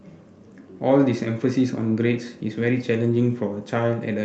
all this emphasis on grades is very challenging for a child at a